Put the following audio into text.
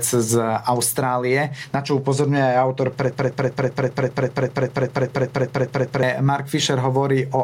z Austrálie, na čo upozorňuje aj autor Ale Mark Fisher hovorí o